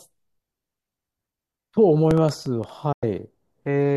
と思います。はい。え